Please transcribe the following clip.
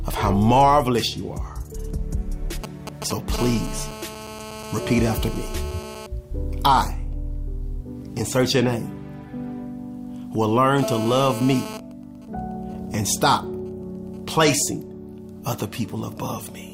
of how marvelous you are. So please repeat after me. I, insert your name, will learn to love me and stop placing other people above me.